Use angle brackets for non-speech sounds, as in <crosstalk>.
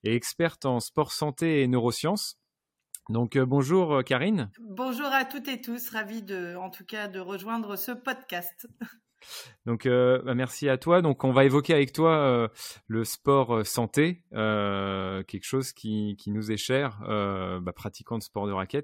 et experte en sport santé et neurosciences. Donc euh, bonjour Karine. Bonjour à toutes et tous, ravi de en tout cas de rejoindre ce podcast. <laughs> Donc euh, bah, merci à toi. Donc on va évoquer avec toi euh, le sport euh, santé, quelque chose qui, nous est cher, bah, pratiquant de sport de raquette